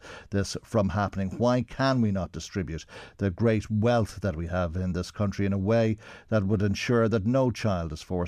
this from happening? Why can we not distribute the great wealth that we have in this country in a way that would ensure that no child is forced